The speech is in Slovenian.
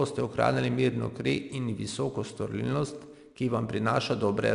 boste ohranili mirno kri in visoko storilnost, ki vam prinaša dobre